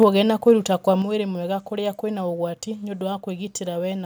Wĩhũge na kwĩruta kwa mwĩrĩ mwega kũrĩa kwĩna ũgwati nĩũndũ wa kwĩgitĩra we na